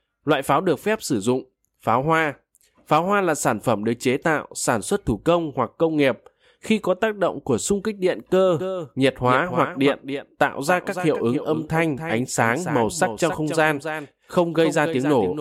Loại pháo được phép sử dụng, pháo hoa. Pháo hoa là sản phẩm được chế tạo, sản xuất thủ công hoặc công nghiệp khi có tác động của xung kích điện cơ, nhiệt hóa hoặc điện tạo ra các hiệu ứng âm thanh, ánh sáng, màu sắc trong không gian, không gây ra tiếng nổ.